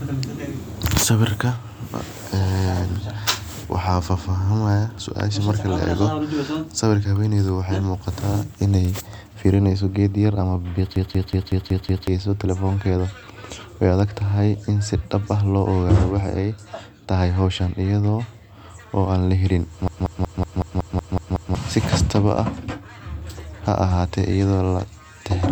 Sawirka waxaa fafahin u eh sawirka haweney marki la ego suasha tijawadedo waxee muqataa in ee firineyso geed yar ama fiqil egeso talefonkedha wey aadagtahay In si fudud lo aruriyo ee tahay hoshan iyada oo an lagelij si kastawa ha ahate iyada oo la